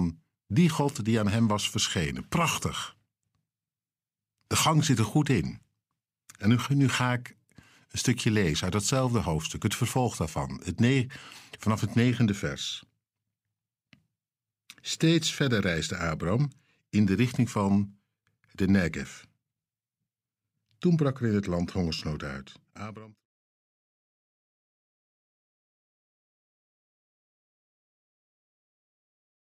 die God die aan hem was verschenen. Prachtig. De gang zit er goed in. En nu, ga ik een stukje lezen uit datzelfde hoofdstuk, het vervolg daarvan, het ne vanaf het negende vers. Steeds verder reisde Abram in de richting van de Negev. Toen brak er in het land hongersnood uit. Abram trok naar Egypte om daar als vreemdeling te verblijven, want de hongersnood was zwaar.